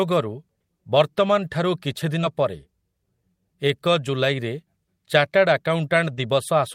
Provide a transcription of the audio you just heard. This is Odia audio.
ବର୍ତ୍ତମାନଠାରୁ କିଛିଦିନ ପରେ, ଏକ ଜୁଲାଇରେ ଚାଟାର୍ଡ ଆକାଉଣ୍ଟାଣ୍ଟ୍ ଦିବସ